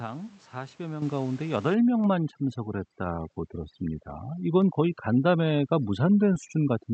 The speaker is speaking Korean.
대상 40여 명 가운데 8명만 참석을 했다고 들었습니다. 이건 거의 간담회가 무산된 수준 같은데